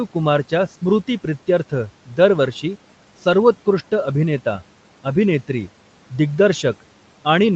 कुमारच्या स्मृतीप्रित्यर्थ दरवर्षी, सर्वोत्कृष्ट अभिनेता, अभिनेत्री, दिग्दर्शक आणि